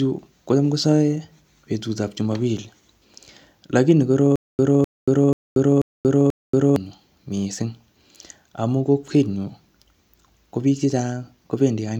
netamkossoen en betut tab chumombili lakini koroi kokwenyun missing amun kokwenyun kobiik chechang kobendi